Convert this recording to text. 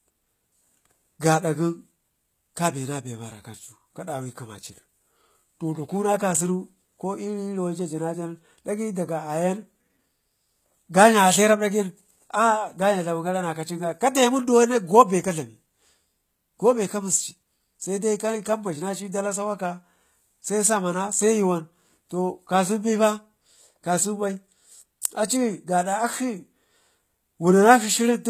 gada gən kabina be wara kancu kadewa gəma ci nen to runa kasunu ko l'ri ruwai nen jajinajan igi dag ayan gyanya a dlayi dlamin gare nakacinganai l'munduwa kaɗe mundluwo nen gobeka dlami gobe ka misci se dai kan bashinaci dalasa waka se samana seyuwan to kasen bepa kasen ba aci gaada akshi wunu nakshi shirin